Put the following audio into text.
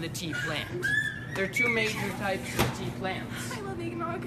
the tea plant. There are two major types of tea plants. I love eggnog.